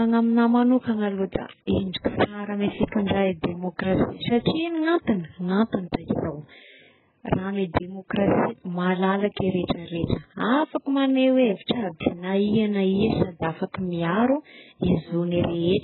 ny aminà manokagna da endrika sara amy fitondra i demokrasia satrià ino antogny, ny antogny da izao raha amy demokrasia malalaky i retraretra afaky magneo hevitra aby na ia na ia sady afaky miaro i zogn'ny rehetra